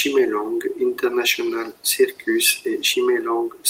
Chimelong International Circus et Chimelong